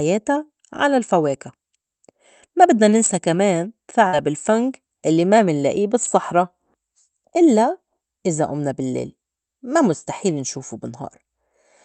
حياتا على الفواكه. ما بدنا ننسى كمان ثعلب الفَنْك الّي ما منلائيه بالصحرة إلّا إذا أُمْنا بالّليل ما مُستحيل نشوفو بالنهار